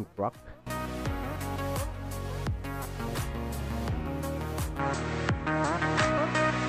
truck